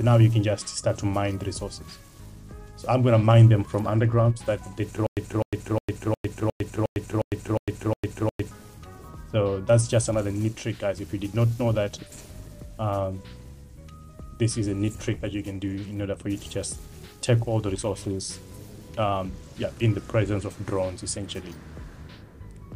So now you can just start to mine the resources. So I'm going to mine them from underground so that the drone So that's just another neat trick, guys. If you did not know that, um, this is a neat trick that you can do in order for you to just take all the resources um, yeah, in the presence of drones, essentially.